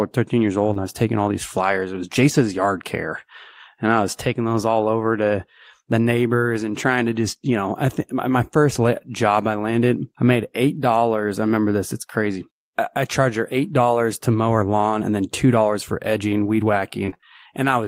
or 13 years old and I was taking all these flyers. It was Jace's yard care. And I was taking those all over to the neighbors and trying to just, you know, I think my first la- job I landed, I made $8. I remember this. It's crazy. I, I charged her $8 to mow her lawn and then $2 for edging, weed whacking. And I was